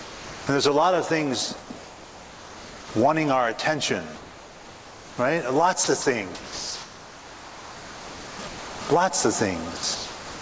and there's a lot of things wanting our attention, right? Lots of things. Lots of things.